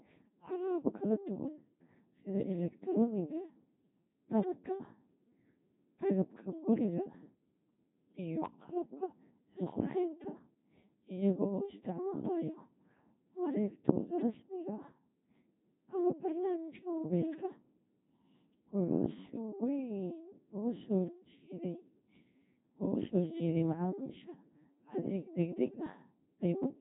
alaab kala duwan sida elektaroonigga, dharka, agabka guriga, iyo qalabka isqurxinta, iyaga oo isticmaalaya mareegtooda rasmiga ah ama barnaamijka moobaylka, wuxuu si weyn ugu soo jiiday macaamiisha adeeg degdeg ah, qiimo